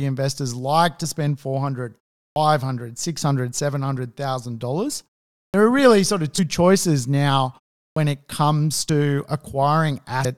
investors like to spend 400, 500, 600, $700,000 there are really sort of two choices now when it comes to acquiring assets